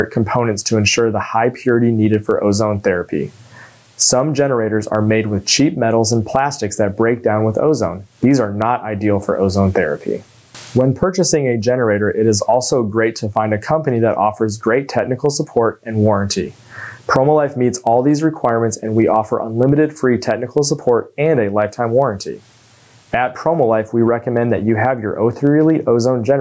components to ensure the high purity needed for ozone therapy. Some generators are made with cheap metals and plastics that break down with ozone. These are not ideal for ozone therapy. When purchasing a generator, it is also great to find a company that offers great technical support and warranty. PromoLife meets all these requirements and we offer unlimited free technical support and a lifetime warranty. At PromoLife, we recommend that you have your O3 Elite ozone